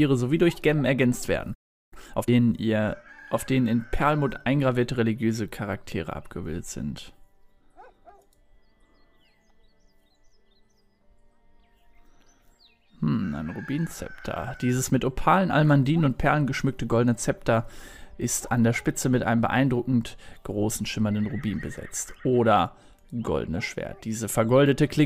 sowie durch Gemmen ergänzt werden, auf denen ihr auf denen in Perlmut eingravierte religiöse Charaktere abgebildet sind. Hm, ein Rubinzepter. Dieses mit Opalen, Almandinen und Perlen geschmückte goldene Zepter ist an der Spitze mit einem beeindruckend großen schimmernden Rubin besetzt. Oder goldene Schwert. Diese vergoldete Klinge